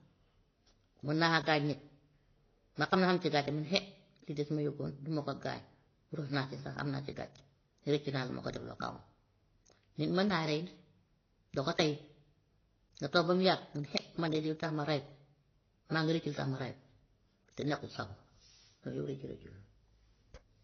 Mun naa gaañ nit, ma xam ne amu ci gàcce ma ne he kii de su ma yëgoon du ma ko gaañ rus naa ci sax am naa ci gàcce, rëccu naa li ma ko defloo kaw ma ko. Nit mën naa rey doo ko tey nga toog ba mu yàgg ne he man de li tax ma rey ko maa ngi rëccu li tax ma rey ko te nekkut sago loolu rëccu-rëccu la.